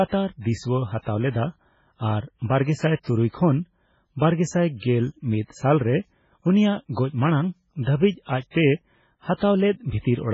ᱠᱟᱛᱟᱨ ᱫᱤᱥᱣᱟᱹ ᱦᱟᱛᱟᱣ ᱞᱮᱫᱟ ᱟᱨ ᱵᱟᱨᱜᱮᱥᱟᱭ ᱛᱩᱨᱩᱭ ᱠᱷᱚᱱ ᱵᱟᱨᱜᱮᱥᱟᱭ ᱜᱮᱞ ᱢᱤᱛ ᱥᱟᱞ ᱨᱮ ᱩᱱᱤᱭᱟᱜ ᱜᱚᱡᱽ ᱢᱟᱲᱟᱝ ᱫᱷᱟᱹᱵᱤᱡ ᱟᱡ ᱛᱮᱭ ᱦᱟᱛᱟᱣ ᱞᱮᱫ ᱵᱷᱤᱛᱤᱨ